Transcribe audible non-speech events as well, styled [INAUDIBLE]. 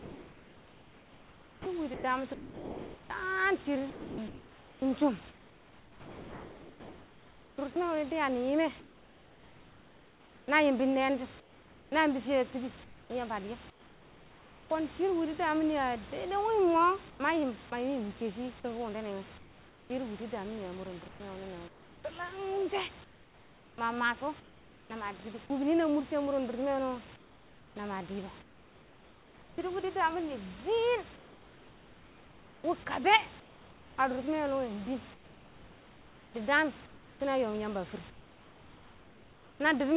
yɪm mɛ, shɪdɔ wɪ dɪ damitɔ dʊrtɪmɛ kɛ, dɪ daan shɪdɔ ɪng wɪ shʊm shʊm wɪ dɪ damɪtɔ dʊrtɪmɛ kɛ, dʊrtɪmɛ wɪ nɪ dɪya nɪ yɪ mɛ na yɪmbɔ nɛɛn shɪn na yɪmbɔ fɪya a tɪbbɪ ɪng yamba dɪ yɪm, kɔn shɪrr ɪng wɪ dɪ [UNINTELLIGIBLE] wɪ ɪng mɔ ma yɪmɪn yɪmɪn kɛshɪ kʊngɔ wʊnɪ wɛ, shɪrr wɪ dɪ damɪnɪ a mʊr dʊrtɪmɛ wʊnɔ tʊlangshɛ, ma mashɔ nama dɪdɔ kubini na mʊrshɪ a dʊrtɪmɛ wʊnɪ kɛ nama dɪ dɔ, shɪdɔ wɪ dɪ damɪnɪ ɪng wɪ dɪɪn, wɪ kabɛ, a dʊrtɪmɛ wʊnɪ wɛ ɪng dɪɪn. dɪ daan kina yoon yamba fɪrɪ na dɪbʊn